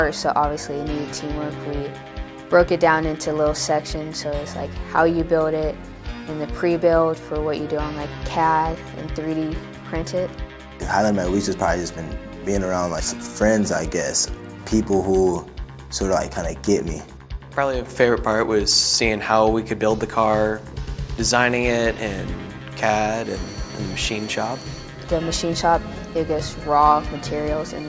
so obviously it needed teamwork. We broke it down into little sections, so it's like how you build it, in the pre-build for what you do on like CAD and 3D print it. Highlight my week has probably just been being around like friends, I guess, people who sort of like kind of get me. Probably a favorite part was seeing how we could build the car, designing it in CAD and, and the machine shop. The machine shop, it give raw materials and